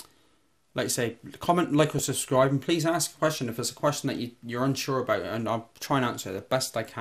Like I say, comment, like, or subscribe, and please ask a question if there's a question that you, you're unsure about, and I'll try and answer it the best I